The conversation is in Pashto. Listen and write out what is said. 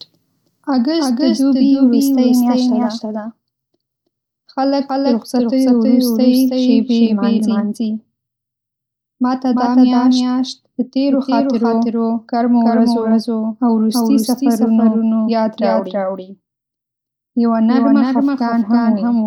اګست د دوبي وروستۍ میاشته ده. خلک د رخصتیو وروستۍ شېبې لمانځي. ما ته دا میاشت د تیرو خاطرو، ګرمو ورځو، او وروستي سفرونو یاد راوړي. یوه نرمه خفګان هم